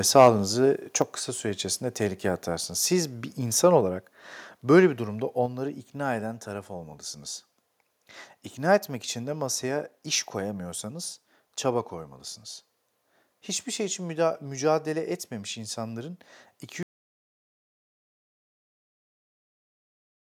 sağlığınızı çok kısa süre içerisinde tehlikeye atarsınız. Siz bir insan olarak böyle bir durumda onları ikna eden taraf olmalısınız. İkna etmek için de masaya iş koyamıyorsanız çaba koymalısınız. Hiçbir şey için müda- mücadele etmemiş insanların 2-3